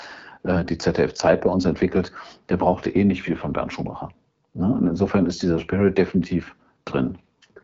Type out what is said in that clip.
äh, die ZDF Zeit bei uns entwickelt, der brauchte eh nicht viel von Bernd Schumacher. Ne? Und insofern ist dieser Spirit definitiv drin.